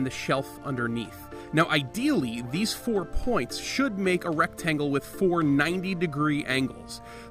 the shelf underneath. Now, ideally, these four points should make a rectangle with four 90 degree angles.